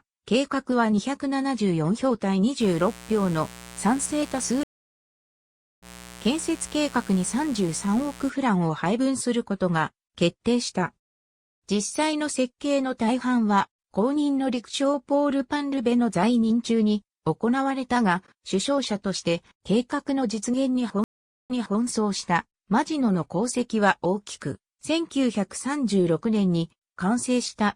計画は274票対26票の賛成多数建設計画に33億フランを配分することが決定した。実際の設計の大半は、公認の陸将ポール・パンルベの在任中に行われたが、首相者として計画の実現に奔走したマジノの功績は大きく、1936年に完成した